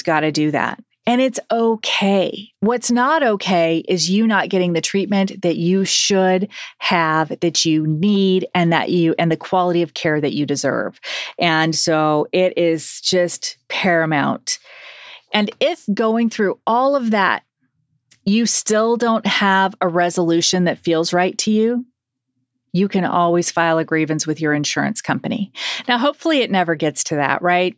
got to do that. And it's okay. What's not okay is you not getting the treatment that you should have, that you need, and that you, and the quality of care that you deserve. And so it is just paramount and if going through all of that, you still don't have a resolution that feels right to you, you can always file a grievance with your insurance company. Now, hopefully, it never gets to that, right?